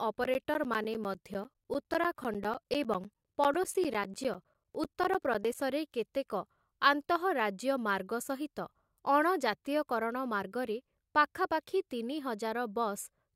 ଅପରେଟର୍‌ମାନେ ମଧ୍ୟ, ଉତ୍ତରାଖଣ୍ଡ ଏବଂ ପଡ଼ୋଶୀ ରାଜ୍ୟ ଉତ୍ତରପ୍ରଦେଶରେ କେତେକ ଆନ୍ତଃରାଜ୍ୟ ମାର୍ଗ ସହିତ, ଅଣ-ଜାତୀୟକରଣ ମାର୍ଗରେ ପାଖାପାଖି ତିନି ହଜାର ବସ୍